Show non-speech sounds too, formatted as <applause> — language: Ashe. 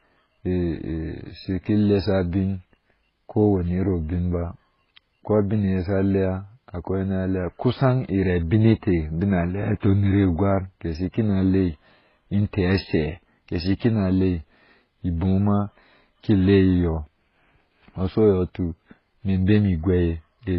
<hesitation> shiki lesa abin kowani iri obin ko wani iriobin baa, ko abin akoi abin eye sa lea akoi eye hana lea kusa ire abinte ubinaleya teh unner egwar ke shi kina lei inteh ashe ke shi kina alei ibɔɔ ma ki leiɔɔ o shoiyo tuk me bemi egwe